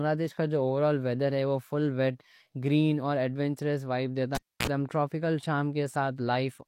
دیش کا جو اوورال ویڈر ہے، وہ فل ویٹ، گرین اور ایڈونچرس وائب دیتا دم ٹراپیکل چارم کے ساتھ، لائف